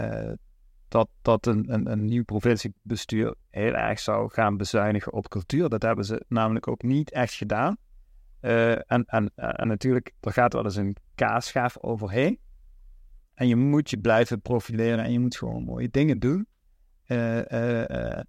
eh, dat, dat een, een, een nieuw provinciebestuur heel erg zou gaan bezuinigen op cultuur. Dat hebben ze namelijk ook niet echt gedaan. Eh, en, en, en natuurlijk, er gaat wel eens een kaasschaaf overheen. En je moet je blijven profileren en je moet gewoon mooie dingen doen. Eh,